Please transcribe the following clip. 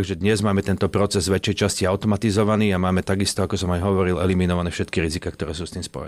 že dnes máme tento proces v väčšej časti automatizovaný a máme takisto, ako som aj hovoril, eliminované všetky rizika, ktoré sú s tým spojené.